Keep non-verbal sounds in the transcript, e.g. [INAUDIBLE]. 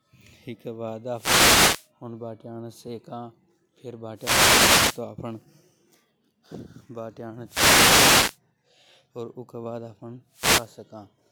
जीके बाद आफ़न उन बाटियां ने सेका। [NOISE] फेर बाटियां बन जावे तो बाटियां ने चौपड़ ला। ओर ऊके बाद आफ़न खा सका। [NOISE]